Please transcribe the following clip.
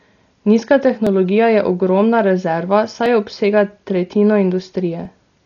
Nizka tehnologija je ogromna rezerva, saj obsega tretjino industrije.